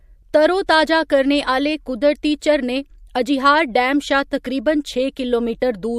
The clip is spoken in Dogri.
तरो ताजा करने आह्‌‌‌ले कुदरती झरने अजहियार डैम शा तकरीबन छे किलोमीटर दूर